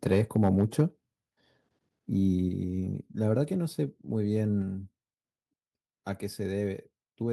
tres como mucho, y la verdad que no sé muy bien a qué se debe. Tuve